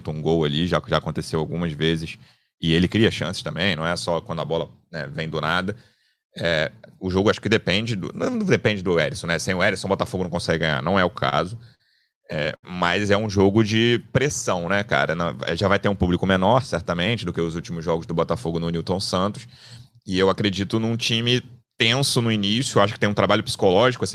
um gol ali, já, já aconteceu algumas vezes, e ele cria chances também, não é só quando a bola né, vem do nada. É, o jogo acho que depende, do, não depende do Erisson, né? Sem o Erisson, o Botafogo não consegue ganhar, não é o caso. É, mas é um jogo de pressão, né, cara? É, já vai ter um público menor, certamente, do que os últimos jogos do Botafogo no Newton Santos. E eu acredito num time tenso no início. acho que tem um trabalho psicológico a ser